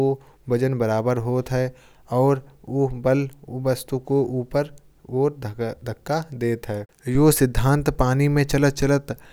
के वजन के बराबर होता है। और ये बल वस्तु को ऊपर की तरफ धक्का देता है। ये सिद्धांत पानी में चलने